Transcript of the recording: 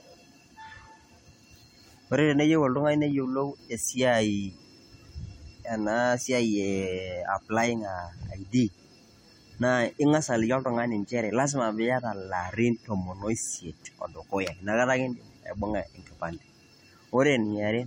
Ore tenieyeu oltung'ani neyolou esiai, ena siai ee ee applying ID, naa ing'asa aliki oltung'ani njere lazima piiyata ilarin tomon o isiet o dukuya inakata ake indim aibung'a enkipande. Ore eni are